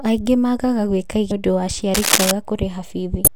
aingĩ magaga gũĩka nĩũndũ wa aciari kũaga kũrĩha bithi